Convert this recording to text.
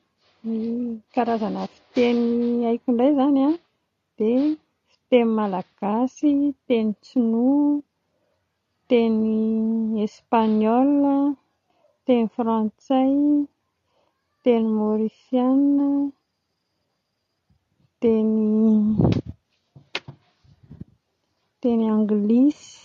Ny karazana fiteny haiko ndray zany a dia fiteny malagasy, tenin-tsinoa, teny espagnol, teny frantsay, teny maorisiana, teny teny anglisy,